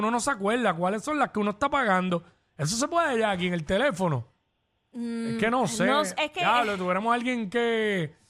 uno no se acuerda cuáles son las que uno está pagando. Eso se puede hallar aquí en el teléfono. es que no mm, sé. Claro, es tuviéramos alguien que,